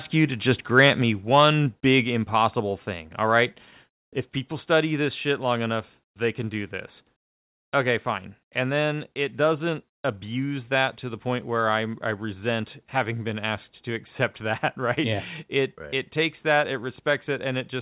you to just grant me one big impossible thing, all right? If people study this shit long enough, they can do this. Okay, fine. And then it doesn't abuse that to the point where I I resent having been asked to accept that, right? Yeah. It right. it takes that, it respects it and it just